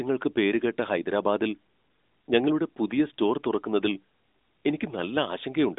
പേരുകേട്ട ഹൈദരാബാദിൽ ഞങ്ങളുടെ പുതിയ സ്റ്റോർ തുറക്കുന്നതിൽ എനിക്ക് നല്ല ആശങ്കയുണ്ട്.